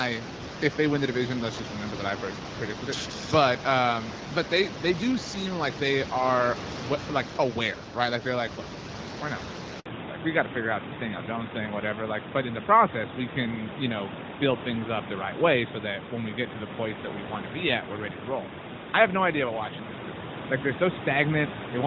I if they win the division, let's just remember that I pre- predicted it. But um, but they they do seem like they are like aware, right? Like they're like, look, like we're not winning the division. Like we got to figure out this Daniel Jones thing, whatever. Like, but in the process, we can you know build things up the right way so that when we get to the place that we want to be at, we're ready to roll. I have no idea what Washington's doing. Like they're so stagnant. They